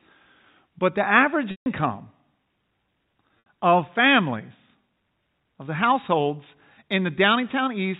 But the average income of families, of the households in the Downingtown East,